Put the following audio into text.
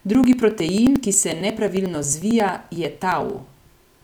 Drugi protein, ki se nepravilno zvija, je tau.